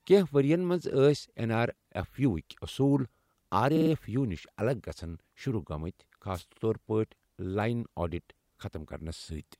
کینٛہہ ورۍ یَن منٛز ٲسۍ این آر ایف یو وٕک اوٚصوٗل آر ایف یو نِش الگ گٔژھن شروع گٔمٕتۍ، خاص طور پٲٹھۍ لائن آڈِٹ ختم کرنَس سۭتۍ۔